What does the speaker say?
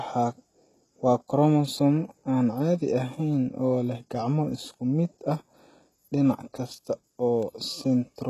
waa koromosoom aan caadi ahayn oo leh gacmo isku mid ah dhinac kasta oo centromere